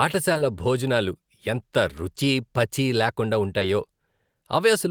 పాఠశాల భోజనాలు ఎంత రుచీ పచీ లేకుండా ఉంటాయో, అవి అసలు